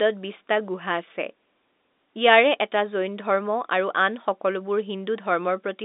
বিশটা গুহা আছে, ইয়াৰে এটা জৈন ধৰ্ম আৰু আন সকলোবোৰ হিন্দু ধৰ্মৰ প্ৰতি